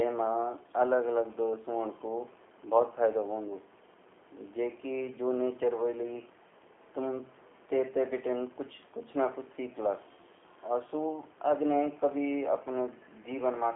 है दोस्त हमारे बहुत काम आते है वह हमारी पढाई में हमारी मदद करते है हम एक दूसरे की मदद करते है हम एक साथ बहार जा सकते है एकजुट बना कर चलेंगे तो हम हमेशा सुरक्षित रहेंगे और उनकी संस्कृति हमारी संस्कृति अलग -अलग सांस्कृत्यों के बारे मे जान सकते है और फिर इनि हम दुनिया दे